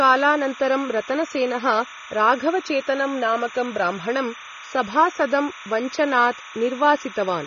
किञ्चित्कालानन्तरं, रतनसेनः राघवचेतनं नामकं ब्राह्मणं सभासदं वञ्चनात् निर्वासितवान्।